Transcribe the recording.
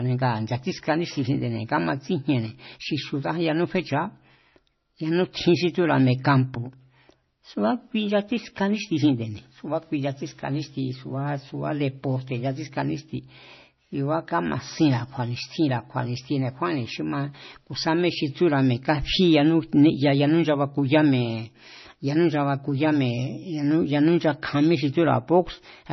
ngaa̱ nchatsíska níxti xinde̱ne̱ kámatsíjienne̱. Xi siudáján yanú fechu̱á, yanú tjin xí tsúra̱ mi̱e̱ kampu̱, suá kui nchatsíska níxti xi nde̱ne̱, subá kui nchatsíska níxti subá, suba deporte̱ nchatsíska níxti, subá kámasinra̱ kju̱a̱, sinra̱ kju̱a̱ ni̱xti nde̱kjúái̱ xi ma ku̱ sámé xi tsúra̱ mi̱e̱, káfí ni'ya yanú nchabakuyá mi̱e̱, yanú nchabakuyá mi̱e̱, yanú nchakjan míé xi tsúra̱ bóx,